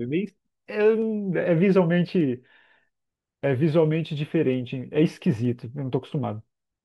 Meio, é, é visualmente, é visualmente diferente. É esquisito, eu não tô acostumado.